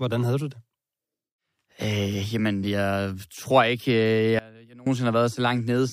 hvordan havde du det? Øh, jamen, jeg tror ikke, øh, jeg, jeg nogensinde har været så langt nede